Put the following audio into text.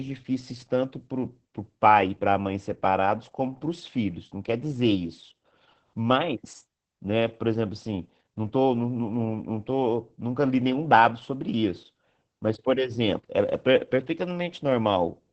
difíceis tanto para o pai e para a mãe separados como para os filhos. Não quer dizer isso. Mas, né, por exemplo, assim, não tô, não, não, não não tô, nunca li nenhum dado sobre isso. Mas, por exemplo, é, é per- perfeitamente normal